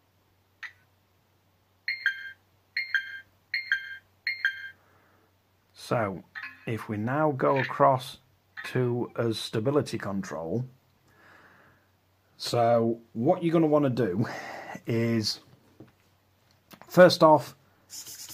So if we now go across to a uh, stability control, so what you're going to want to do is first off,